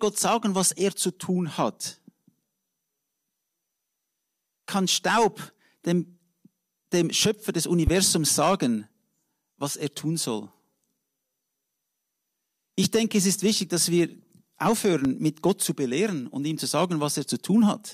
Gott sagen, was er zu tun hat? Kann Staub dem, dem Schöpfer des Universums sagen, was er tun soll. Ich denke, es ist wichtig, dass wir aufhören, mit Gott zu belehren und ihm zu sagen, was er zu tun hat.